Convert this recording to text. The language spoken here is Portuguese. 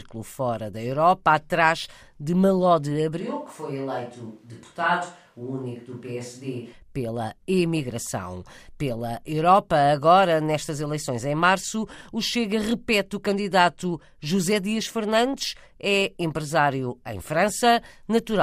fora da Europa, atrás de Maló de Abreu, que foi eleito deputado, o único do PSD pela imigração. Pela Europa, agora nestas eleições em março, o Chega repete o candidato José Dias Fernandes, é empresário em França, natural